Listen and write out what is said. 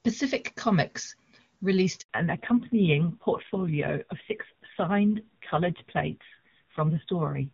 Pacific Comics released an accompanying portfolio of six signed, colored plates from the story.